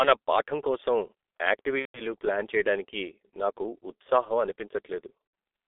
మన పాఠం కోసం యాక్టివిటీలు ప్లాన్ చెయ్యటానికి నాకు ఉత్సాహం అనిపించట్లేదు.